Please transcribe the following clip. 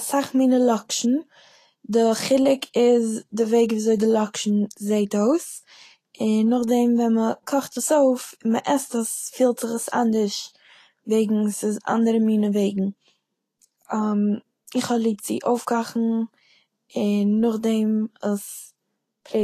אסאך מינע לאקשן, די חילוק איז די וועג ווי אזוי די לאקשן זעט אויס, און נאכדעם ווען מ'קאכט עס אויף און מ'עסט עס פילט זיך עס אנדערש, וועגן ס'איז אנדערע מינע וועגן, איך האב ליב צו אויפקאכן און נאכדעם עס